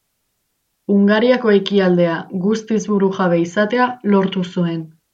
Hungariako ekialdea guztiz burujabe izatea lortu zuen.